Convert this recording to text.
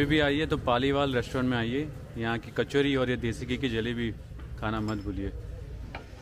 भी आइए तो पालीवाल रेस्टोरेंट में आइए यहाँ की कचौरी और ये देसी घी की जलेबी खाना मत भूलिए